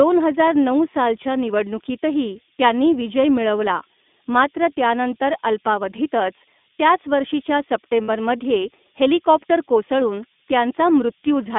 दोन हजार नऊ सालच्या निवडणुकीतही त्यांनी विजय मिळवला, मात्र त्यानंतर अल्पावधीतच, त्याच वर्षीच्या सप्टेंबरमध्ये हेलिकॉप्टर कोसळून त्यांचा मृत्यू झाला.